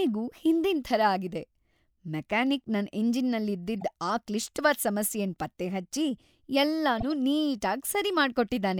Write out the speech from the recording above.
ಕೊನೆಗೂ ಹಿಂದಿನ್‌ ಥರ ಆಗಿದೆ. ಮೆಕ್ಯಾನಿಕ್ ನನ್ ಎಂಜಿನಲ್ಲಿದ್ದಿದ್‌ ಆ ಕ್ಲಿಷ್ಟವಾದ್ ಸಮಸ್ಯೆನ ಪತ್ತೆಹಚ್ಚಿ ಎಲ್ಲನೂ ನೀಟಾಗ್ ಸರಿ ಮಾಡ್ಕೊಟ್ಟಿದಾನೆ.